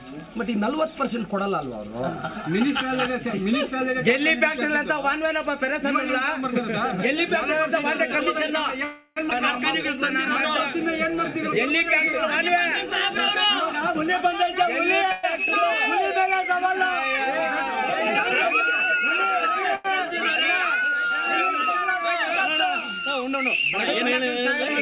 but ಈ ನಲ್ವತ್ತು ಕೊಡಲ್ಲ ಅಲ್ವಾ ಅವರು